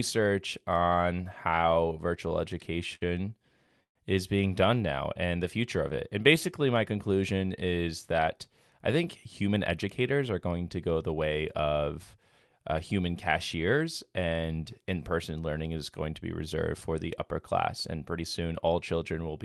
research on how virtual education is being done now and the future of it. And basically my conclusion is that I think human educators are going to go the way of uh, human cashiers, and in person learning is going to be reserved for the upper class. And pretty soon, all children will be